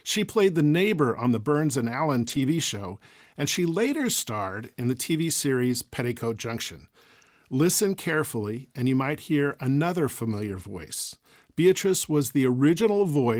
She played the neighbor on the Burns and Allen TV show, and she later starred in the TV series Petticoat Junction. Listen carefully, and you might hear another familiar voice. Beatrice was the original voice